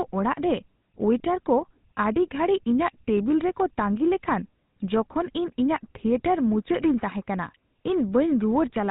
ᱚᱲᱟᱜ ᱨᱮ ᱳᱭᱮᱴᱟᱨ ᱠᱚ ᱟᱹᱰᱤ ᱜᱷᱟᱹᱲᱤᱡ ᱤᱧᱟᱹᱜ ᱴᱮᱵᱤᱞ ᱨᱮᱠᱚ ᱛᱟᱺᱜᱤ ᱞᱮᱠᱷᱟᱱ ᱡᱚᱠᱷᱚᱱ ᱤᱧ ᱤᱧᱟᱹᱜ ᱛᱷᱤᱭᱮᱴᱟᱨ ᱢᱩᱪᱟᱹᱫ ᱨᱤᱧ ᱛᱟᱦᱮᱸ ᱠᱟᱱᱟ ᱾ᱤᱧ ᱵᱟᱹᱧ ᱨᱩᱣᱟᱹᱲ ᱪᱟᱞᱟᱜ